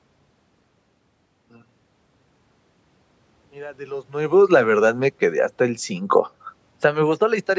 Mira, de los nuevos, la verdad me quedé hasta el 5. O sea, me gustó la historia,